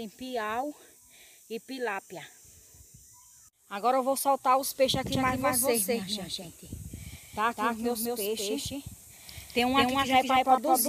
Tem piau e pilápia. Agora eu vou soltar os peixes aqui mais vocês, minha gente. Tá aqui os meus peixes. Tem um aqui que já é para produzir,